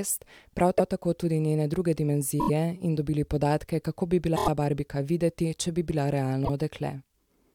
šest, prav tako tudi njene druge dimenzije, in dobili podatke, kako bi bila barbika videti, če bi bila realno dekle.